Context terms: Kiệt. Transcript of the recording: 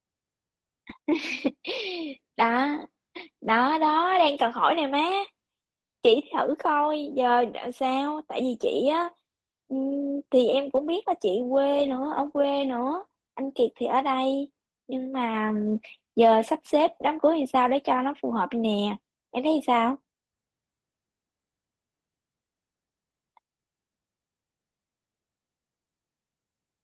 đó đó đó đang cần hỏi nè má chị thử coi giờ làm sao tại vì chị á ừm, thì em cũng biết là chị quê nữa ở quê nữa anh Kiệt thì ở đây nhưng mà giờ sắp xếp đám cưới thì sao để cho nó phù hợp nè em thấy sao